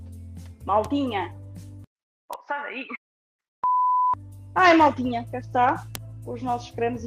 Maltinha. Oh, sai daí. Ai, maltinha, cá está. Os nossos cremezinhos